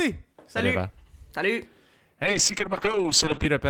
Salut. Salut. Ainsi que Marcos, c'est le Peter Pan